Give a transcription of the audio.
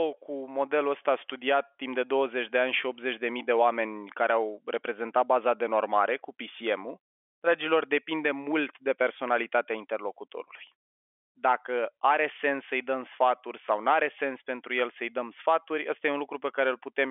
cu modelul ăsta studiat timp de 20 de ani și 80 de mii de oameni care au reprezentat baza de normare cu PCM-ul. Dragilor, depinde mult de personalitatea interlocutorului dacă are sens să-i dăm sfaturi sau nu are sens pentru el să-i dăm sfaturi, ăsta e un lucru pe care îl putem